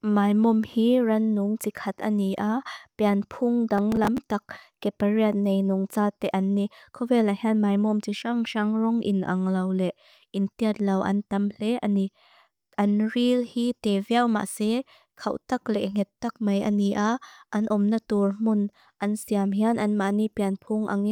Mae mom hi ran nung tsikhat ani a, pean pung dang lam tak keparean nei nung tsa te ani. Kove lehen mae mom ti shang shang rung in ang lau le. In tiad lau an tample ani. An ril hi te veaw ma se, kaw tak le inget tak mai ani a. An om na dur mun. An siam hean, an ma ni pean pung angin,